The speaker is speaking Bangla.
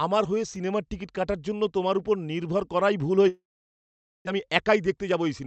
আমার হয়ো সিনেমার টিকিট কাটার জন্য তোমার ওপর নির্ভর করাই ভুল আমি একাই দেখতে যাবো এই